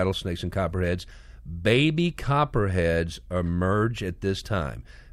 rattlesnakes and copperheads. Baby copperheads emerge at this time.